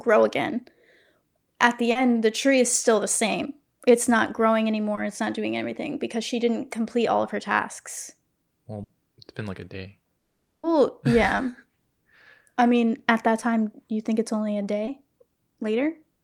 grow again at the end the tree is still the same it's not growing anymore it's not doing everything because she didn't complete all of her tasks well it's been like a day well yeah i mean at that time you think it's only a day later